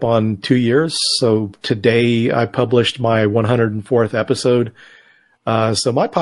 on two years. So today I published my 104th episode. Uh, so my